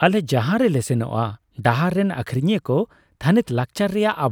ᱟᱞᱮ ᱡᱟᱦᱟᱸ ᱨᱮᱞᱮ ᱥᱮᱱᱚᱜᱼᱟ ᱰᱟᱦᱟᱨ ᱨᱮᱱ ᱟᱹᱠᱷᱨᱤᱧᱤᱭᱟᱹ ᱠᱚ ᱛᱷᱟᱹᱱᱤᱛ ᱞᱟᱠᱪᱟᱨ ᱨᱮᱭᱟᱜ